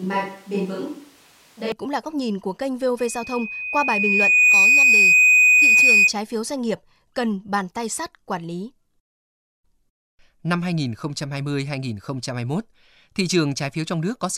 mạnh, bền vững. Đây cũng là góc nhìn của kênh VOV Giao thông qua bài bình luận có nhan đề Thị trường trái phiếu doanh nghiệp – cần bàn tay sắt quản lý. Năm 2020-2021, thị trường trái phiếu trong nước có sự